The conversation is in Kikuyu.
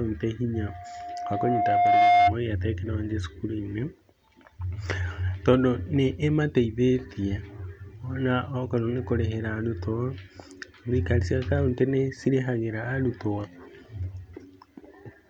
County hinya wa kũnyita mbaru githomo gia tekinoronjĩ cukuru-inĩ, tondũ nĩ ĩmateithetie ona okorwo nĩ kũrĩhĩra arutwo, thirikari cia County nĩ cirĩhagĩra arũtwo